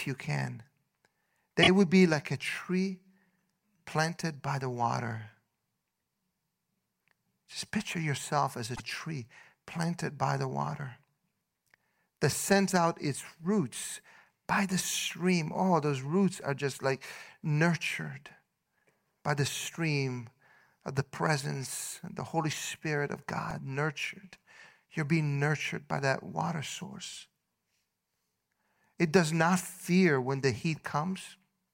you can. They would be like a tree planted by the water. Just picture yourself as a tree planted by the water that sends out its roots by the stream. Oh, those roots are just like nurtured by the stream of the presence and the Holy Spirit of God, nurtured. You're being nurtured by that water source. It does not fear when the heat comes.